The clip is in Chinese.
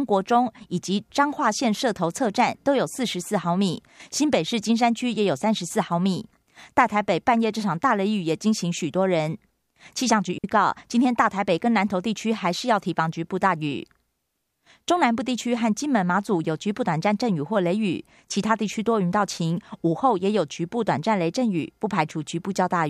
国中以及彰化县社头侧站都有四十四毫米，新北市金山区也有三十四毫米。大台北半夜这场大雷雨也惊醒许多人。气象局预告，今天大台北跟南投地区还是要提防局部大雨。中南部地区和金门马祖有局部短暂阵雨或雷雨，其他地区多云到晴，午后也有局部短暂雷阵雨，不排除局部较大